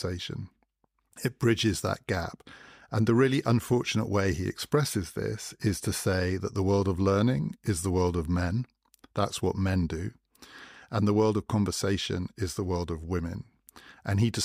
conversation. It bridges that gap and the really unfortunate way he expresses this is to say that the world of learning is the world of men. That's what men do. And the world of conversation is the world of women. And he